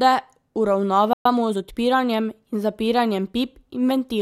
uravnavamo z odpiranjem in zapiranjem pip in ventilov.